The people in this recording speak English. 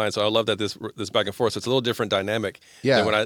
mine. So I love that this this back and forth. So it's a little different dynamic yeah. than when I